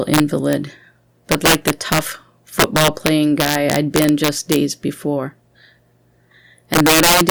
invalid, but like the tough football playing guy I'd been just days before. And that